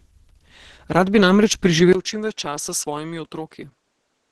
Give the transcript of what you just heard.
Rad bi namreč preživel čim več časa s svojimi otroki.